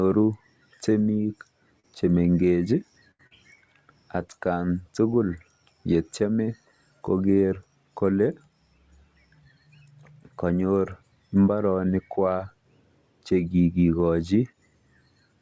temik chemengech en atkan tugul yetieme koker kole kanyor mbarenik kwak chekikochi